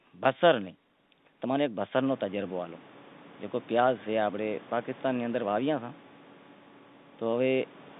بصر ری تو تمارے بصر رو تجربو سے جیکو پیاز سے اماری، پاکستان نیں اندر واہویاساں تو ہوے